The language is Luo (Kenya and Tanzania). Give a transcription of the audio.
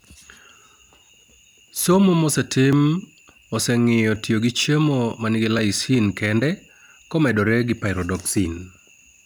Somo mosetim oseng'iyo tiyo gi chiemo manigi lysine kende komedore gi pyridoxine